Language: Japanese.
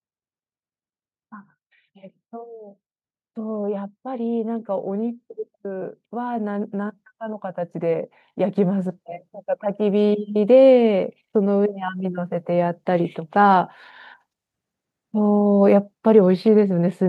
あえっと、そう、やっぱりなんかお肉は何、何らかの形で焼きますね。なんか焚き火で、その上に網乗せてやったりとか、そう、やっぱり美味しいですよね。炭